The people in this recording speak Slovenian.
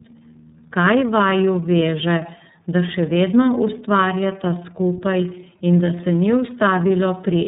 Kaj vaju veže, da še vedno ustvarjata skupaj in da se ni ustavilo pri